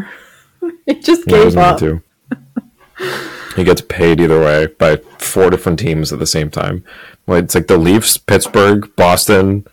he just gave yeah, up. he gets paid either way by four different teams at the same time. It's like the Leafs, Pittsburgh, Boston.